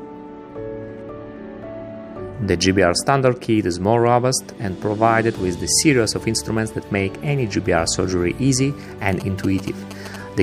The GBR standard kit is more robust and provided with the series of instruments that make any GBR surgery easy and intuitive. The